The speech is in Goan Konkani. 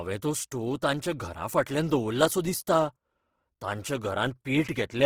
हांवे तो स्टोव तांच्या घराफाटल्यान दवरलासो दिसता. तांच्या घरान पेट घेतल्यार